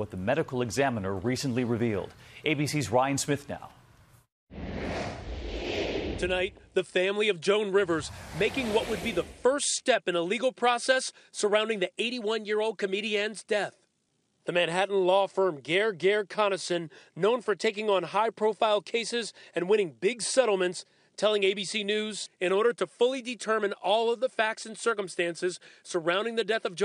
what the medical examiner recently revealed. ABC's Ryan Smith now. Tonight, the family of Joan Rivers making what would be the first step in a legal process surrounding the 81 year old comedian's death. The Manhattan law firm Gair Gair Conason, known for taking on high profile cases and winning big settlements, telling ABC News in order to fully determine all of the facts and circumstances surrounding the death of